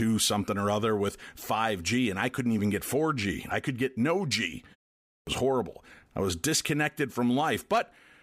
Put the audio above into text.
something or other with 5G, and I couldn't even get 4G. I could get no G. It was horrible. I was disconnected from life, but